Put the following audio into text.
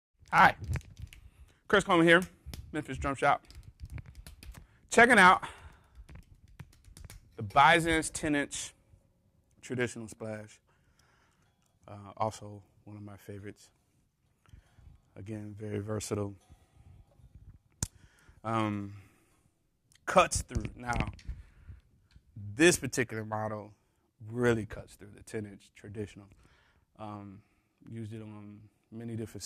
Hi, Chris Coleman here, Memphis Drum Shop. Checking out the Byzance 10-inch traditional splash. Uh, also one of my favorites. Again, very versatile. Um, cuts through. Now, this particular model really cuts through the 10-inch traditional. Um, used it on many different